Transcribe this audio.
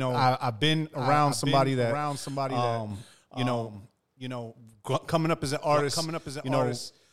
know, I, have been around somebody that, um, you know, g- coming up as an artist,